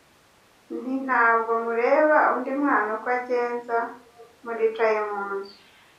Nti ntabwo mureba Undi mwana uko agenza! Muricaye mu nzu.